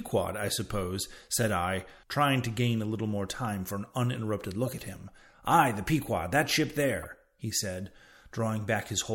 Pequod, I suppose, said I, trying to gain a little more time for an uninterrupted look at him. Ay, the Pequod, that ship there, he said, drawing back his whole